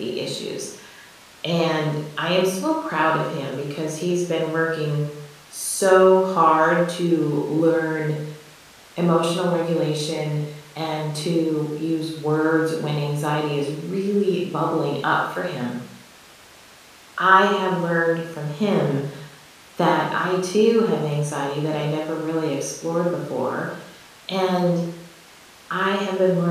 issues. And I am so proud of him because he's been working so hard to learn emotional regulation and to use words when anxiety is really bubbling up for him. I have learned from him that I too have anxiety that I never really explored before. And I have been